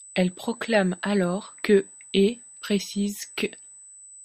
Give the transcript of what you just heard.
Elle proclame alors que et précise qu'.